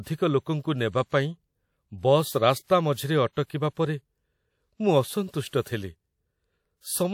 ଅଧିକ ଲୋକଙ୍କୁ ନେବା ପାଇଁ ବସ୍ ରାସ୍ତା ମଝିରେ ଅଟକିବା ପରେ ମୁଁ ଅସନ୍ତୁଷ୍ଟ ଥିଲି।